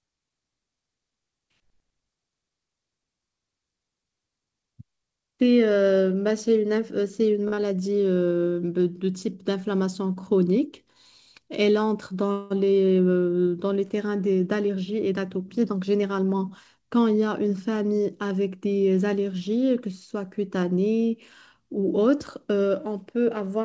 C'est euh, bah, c'est une, inf- euh, c'est une maladie euh, de de type d'inflammation chronique. Elle entre dans les, euh, dans les terrains des- d'allergies et d'atopies. Donc, généralement, quand il y a une famille avec des allergies, que ce soit cutanées ou autres, euh, on peut avoir